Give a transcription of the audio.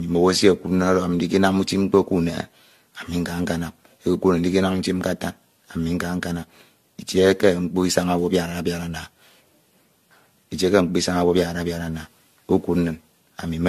Mm’owu esikoku min ọdọhọ dikanam utim ko kunehe ami nka nkanam, ekud nin dikanam utim k’uton, ami nka nkanam, Itie eke mkpo isañ owu abiarade ana, ukud nin ami